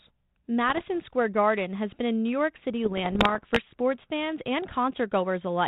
Madison Square Garden has been a New York City landmark for sports fans and concert goers